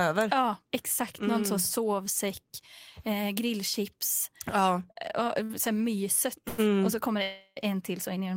över. Ja, exakt. Någon mm. sån sovsäck, eh, grillchips, ja. Eh, och, eh, sen myset. Mm. Och så kommer det en till så in genom